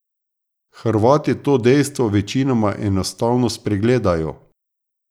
Hrvati to dejstvo večinoma enostavno spregledajo.